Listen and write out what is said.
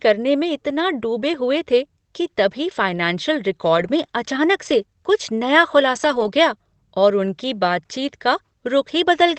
करने में इतना डूबे हुए थे कि तभी फाइनेंशियल रिकॉर्ड में अचानक से कुछ नया खुलासा हो गया और उनकी बातचीत का रुख ही बदल